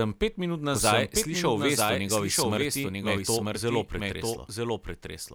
Ko sem pet minut nazaj slišal vest o njegovi smrti, me je to zelo pretreslo.